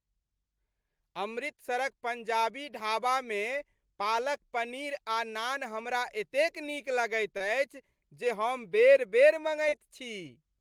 अमृतसरक पङ्जाबी ढाबामे पालक पनीर आ नान हमरा एतेक नीक लगैत अछि जे हम बेर बेर मँगैत छी।